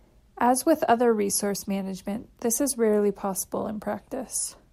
As with other resource management, this is rarely possible in practice.